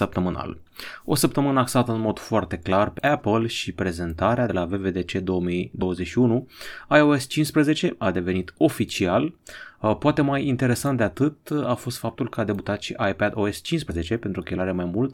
săptămânal. O săptămână axată în mod foarte clar pe Apple și prezentarea la WWDC 2021, iOS 15 a devenit oficial, uh, Poate mai interesant de atât a fost faptul că a debutat și iPad OS 15 pentru că el are mai multă